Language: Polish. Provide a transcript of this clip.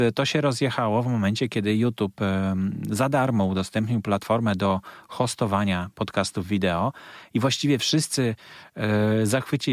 e, to się rozjechało w momencie, kiedy YouTube e, za darmo udostępnił platformę do hostowania podcastów wideo i właściwie wszyscy e, zachwycili